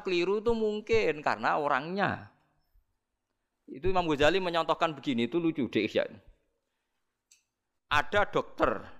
keliru itu mungkin karena orangnya. Itu Imam Ghazali menyontohkan begini, itu lucu deh ya. Ada dokter